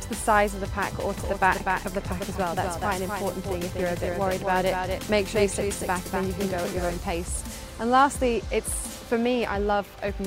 to the size of the pack or to the back of the pack as well. That's quite an important thing if you're a bit worried about it. Make sure you stick to the back and then you can go at your own pace. And lastly, it's for me, I love open